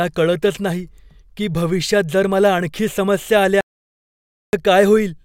कळतच नाही की भविष्यात जर मला आणखी समस्या आल्या काय होईल.